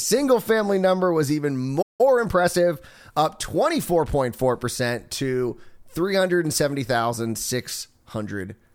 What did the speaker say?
single family number was even more impressive, up 24.4% to $370,600.